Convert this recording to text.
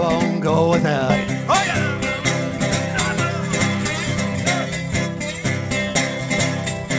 won't go without fight. Oh,